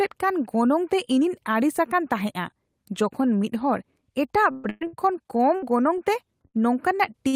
ᱠᱟᱱ ᱜᱚᱱᱚᱝᱛᱮ ᱤᱧᱤᱧ ᱟᱹᱲᱤᱥ ᱟᱠᱟᱱ ᱛᱟᱦᱮᱸᱜᱼᱟ, ᱡᱚᱠᱷᱚᱱ ᱢᱤᱫᱦᱚᱲ ᱮᱴᱟᱜ ᱵᱨᱟᱱᱰ ᱠᱷᱚᱱ ᱠᱚᱢ ᱜᱚᱱᱚᱝᱛᱮ ᱱᱚᱝᱠᱟᱱᱟᱜ